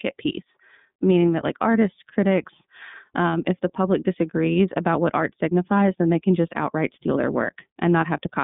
piece, meaning that like artists, critics, um, if the public disagrees about what art signifies, then they can just outright steal their work and not have to